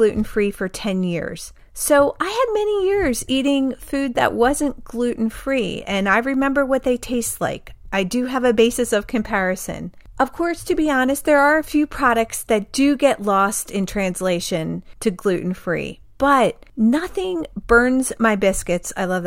gluten free for 10 years. So I had many years eating food that wasn't gluten free, and I remember what they taste like. I do have a basis of comparison. Of course, to be honest, there are a few products that do get lost in translation to gluten free, but nothing burns my biscuits. I love